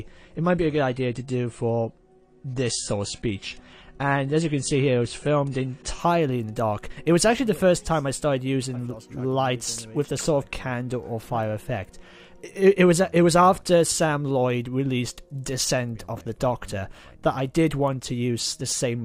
It might be a good idea to do for this sort of speech. And as you can see here, it was filmed entirely in the dark. It was actually the first time I started using lights with the sort of candle or fire effect. It, it, was it was after Sam Lloyd released Descent of the Doctor, that I did want to use the same